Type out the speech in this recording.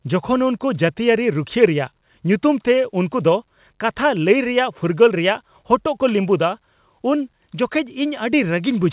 ᱡᱚᱠᱷᱚᱱ ᱩᱱᱠᱩ ᱡᱟᱹᱛᱤᱭᱟᱹᱨᱤ ᱨᱩᱠᱷᱟᱹᱭᱤ ᱨᱮᱭᱟᱜ ᱧᱩᱛᱩᱢ ᱛᱮ ᱩᱱᱠᱚᱫᱚ ᱠᱟᱛᱷᱟ ᱞᱟᱹᱭ ᱨᱮᱭᱟᱜ ᱯᱷᱩᱨᱜᱟᱹᱞ ᱨᱮᱭᱟᱜ ᱦᱚᱴᱚ ᱠᱚ ᱞᱤᱸᱵᱟᱹᱫᱟ ᱩᱱ ᱡᱚᱠᱷᱮᱱ ᱤᱧ ᱟᱹᱰᱤ ᱨᱟᱹᱜᱤᱧ